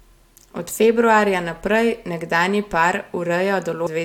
Od februarja naprej nekdanji par ureja določbe